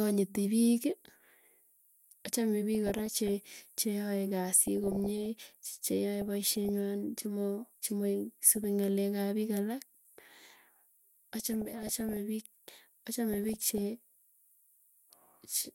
kanyiti piik achame piik kora cheae kasii komie cheae poisyenywan chema chemaisupi ng'alek ap piik alak. Achame achame piik, che